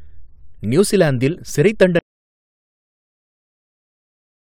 நியூசிலாந்தில் சிறைத்தண்டனை